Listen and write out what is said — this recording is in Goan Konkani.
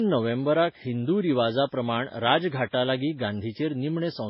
नोव्हेंबराक हिंदू रिवाजाप्रमाण राजघाटालागीं गांधीचेर निमणे